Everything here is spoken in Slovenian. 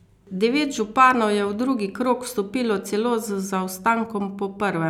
Devet županov je v drugi krog vstopilo celo z zaostankom po prvem.